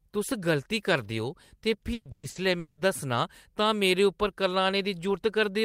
तुस गलती करदे ओ ते फ्ही जिसलै में दस्सनां तां मेरे उप्पर करलाने दी जुर्त करदे